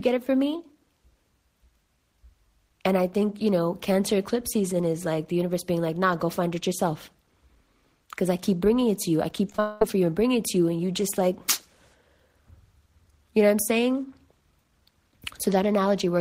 get it for me and i think you know cancer eclipse season is like the universe being like nah go find it yourself because i keep bringing it to you i keep finding it for you and bringing it to you and you just like you know what i'm saying so that analogy